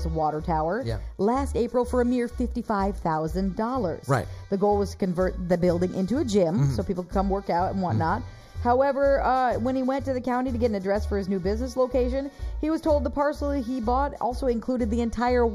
water tower yeah. last April for a mere $55,000. Right. The goal was to convert the building into a gym mm-hmm. so people could come work out and whatnot. Mm-hmm. However, uh, when he went to the county to get an address for his new business location, he was told the parcel he bought also included the entire